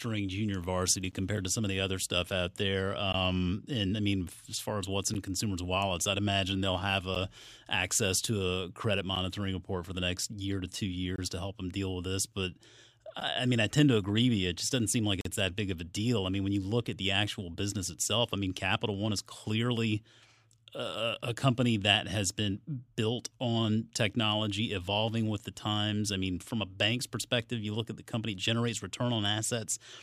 string junior varsity compared to some of the other stuff out there. Um, and I mean, as far as what's in consumers' wallets, I'd imagine they'll have a, access to a credit monitoring report for the next year to two years to help them deal with this. But I mean, I tend to agree with you. It just doesn't seem like it's that big of a deal. I mean, when you look at the actual business itself, I mean, Capital One is clearly a, company that has been built on technology, evolving with the times. I mean, from a bank's perspective, you look at the company generates return on assets